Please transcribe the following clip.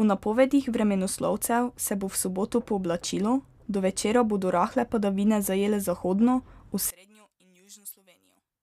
Po napovedih vremenoslovcev se bo v soboto pooblačilo, do večera bodo rahle padavine zajele zahodno, osrednjo in južno Slovenijo.